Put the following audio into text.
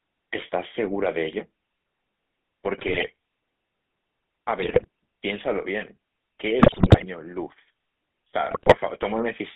¿Estás segura de ello? Porque, a ver, piénsalo bien. ¿Qué es un año luz? O sea, por favor, toma una